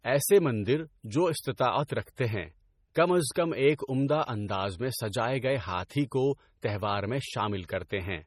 ایسے مندر، جو استطاعت رکھتے ہیں، کم از کم ایک عمدہ انداز میں سجائے گئے ہاتھی کو تہوار میں شامل کرتے ہیں۔